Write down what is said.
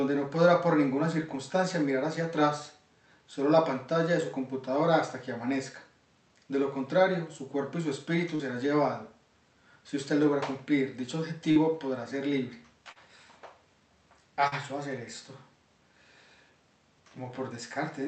donde no podrá por ninguna circunstancia mirar hacia atrás, solo la pantalla de su computadora hasta que amanezca. De lo contrario, su cuerpo y su espíritu será llevados Si usted logra cumplir dicho objetivo, podrá ser libre ah, yo voy a hacer esto. Como por descarte,